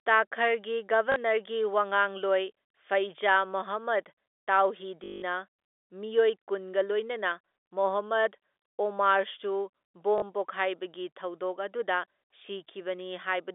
ꯇꯥꯈꯔꯒꯤ ꯒꯕꯔꯅꯔꯒꯤ ꯋꯥꯉꯥꯡꯂꯣꯏ ꯐꯩꯖ ꯃꯣꯍꯝꯃꯗ ꯇꯥꯎꯍꯤꯗꯤꯅ ꯃꯤꯑꯣꯏ ꯀꯨꯟꯒ ꯂꯣꯢꯅꯅ ꯃꯣꯍꯝꯃꯗ ꯑꯣꯃꯥꯔꯁꯨ ꯕꯣꯝ ꯄꯣꯈꯥꯏꯕꯒꯤ ꯊꯧꯗꯣꯛ ꯑꯗꯨꯗ ꯁꯤꯈꯤꯕꯅꯤ ꯍꯥꯢꯕꯗꯨ